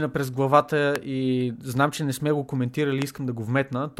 през главата и знам, че не сме го коментирали, искам да го вметна.